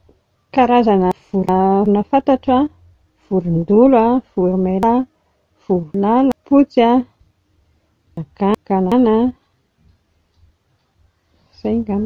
Karazana vorona fantatro a: vorondolo a, voromailala, vorompotsy a, ganagana, izay ngambany.